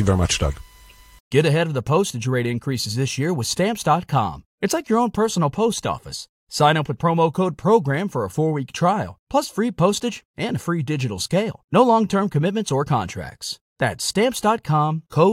you very much, Doug. Get ahead of the postage rate increases this year with stamps.com. It's like your own personal post office. Sign up with promo code PROGRAM for a four week trial, plus free postage and a free digital scale. No long term commitments or contracts. That's stamps.com code